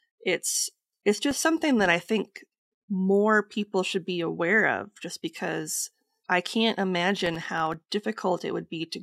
it's it's just something that i think more people should be aware of just because i can't imagine how difficult it would be to